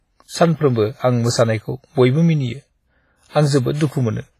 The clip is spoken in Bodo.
सानफ्रोमबो आं मोसानायखौ बयबो मिनियो। आं जोबोद दुखु मोनो।